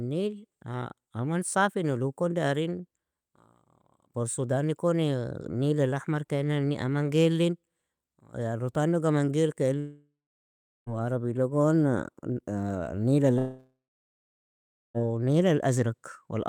النيل aman safi nulu kon darin, borsudan nikoni نيل الاحمر ka inaani aman gailin, yan rutannug amangail ka ilu arabi logon نيل والنيل الازرق